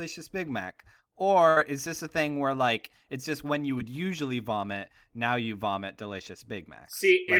delicious Big Mac," or is this a thing where like it's just when you would usually vomit, now you vomit delicious Big Macs? See, like